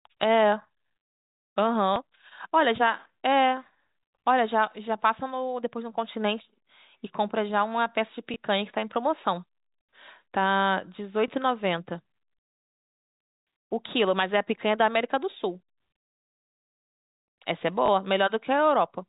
É. Aham. Olha, já é, olha, já já passa no depois no Continente e compra já uma peça de picanha que tá em promoção. Tá Dezoito e noventa o quilo, mas é a picanha da América do Sul. Essa é boa, melhor do que a Europa.